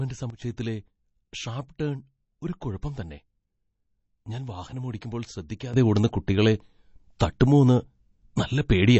സമുച്ചയത്തിലെ sharp turn ഒരു കുഴപ്പം തന്നെ, ഞാൻ വാഹനമോടിക്കുമ്പോൾ ശ്രദ്ധിക്കാതെ ഓടുന്ന കുട്ടികളെ തട്ടുമോന്ന് നല്ല പേടിയാ.